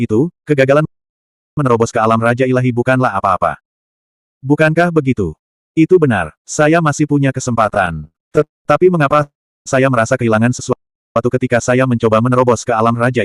itu, kegagalan menerobos ke alam Raja Ilahi bukanlah apa-apa. Bukankah begitu? Itu benar, saya masih punya kesempatan. Tetapi mengapa saya merasa kehilangan sesuatu ketika saya mencoba menerobos ke alam Raja